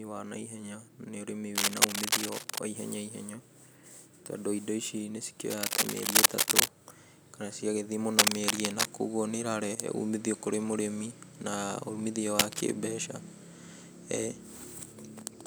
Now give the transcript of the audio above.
wa naihenya, nĩ ũrĩmi ũrĩ na ũmithio wa ihenya ihenya, tondũ indo ici nĩcikĩoyaga ta mĩeri ĩtatũ kana ciagĩthie mũno mĩeri ĩna, koguo nĩirarehe umithio kũrĩ mũrĩmi na umithio wa kĩmbeca.